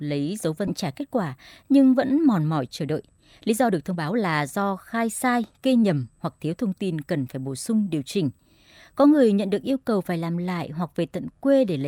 lấy dấu vân trả kết quả, nhưng vẫn mòn mỏi chờ đợi. Lý do được thông báo là do khai sai, kê nhầm hoặc thiếu thông tin cần phải bổ sung điều chỉnh. Có người nhận được yêu cầu phải làm lại hoặc về tận quê để lấy